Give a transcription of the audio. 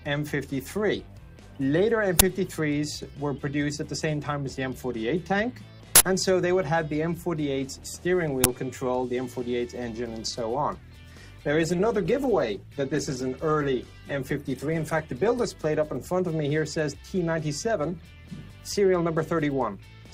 M53. Later M53s were produced at the same time as the M48 tank, and so they would have the M48's steering wheel control, the M48's engine, and so on. There is another giveaway that this is an early M53. In fact, the build that's played up in front of me here says T97, serial number 31.